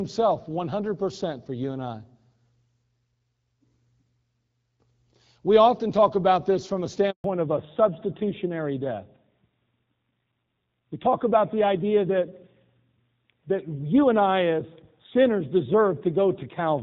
himself 100% for you and I. We often talk about this from a standpoint of a substitutionary death. We talk about the idea that, that you and I, as Sinners deserve to go to Calvary.